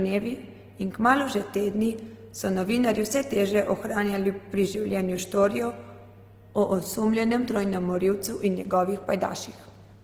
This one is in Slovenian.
dnevi in kmalu že tedni, so novinarji vse teže ohranjali pri življenju štorijo o osumljenem trojnem morilcu in njegovih pajdaših.